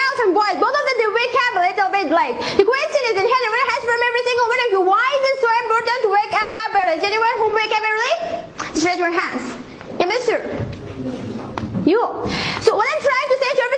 girls and boys. Both of them, they wake up a little bit late. The question is, and Helen, what has from every single one of you? Why is it so important to wake up early? Is anyone who wake up early? Just raise your hands. Yeah, mister. You. So what I'm trying to say to every